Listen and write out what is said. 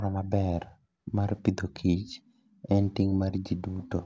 maber mar pidhokich en ting' mar ji duto.